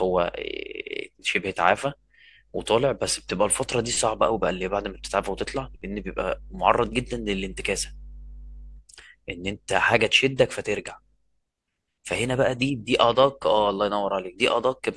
هو إيه، شبه اتعافى وطالع بس بتبقى الفتره دي صعبه قوي بقى اللي بعد ما بتتعافى وتطلع لان بيبقى معرض جدا للانتكاسه ان انت حاجه تشدك فترجع فهنا بقى دي دي ادق اه الله ينور عليك دي ادق